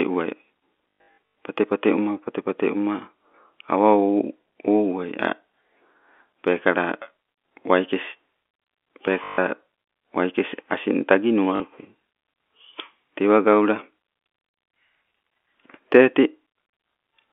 uwai pate pate uma pate uma, awa ou awa auai o peekala waikes. Pekala waikes asin taginuwalupe. Tewa gaula, tee te